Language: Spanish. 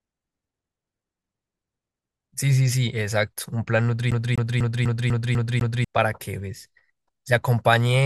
Sí, sí, sí, exacto, un plan nutritivo para que ves se acompañe